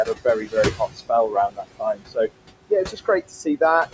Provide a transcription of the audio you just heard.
had a very very hot spell around that time, so yeah, it was just great to see that.